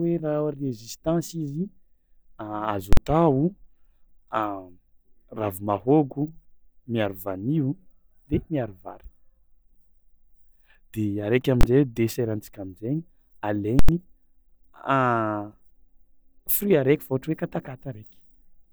hoe resistansy izy, azo atao ravimahôgo miaro vanio de miaro vary, de araiky amizay deserantsika amizegny alegny fruit araiky fô ohatra hoe katakata reky.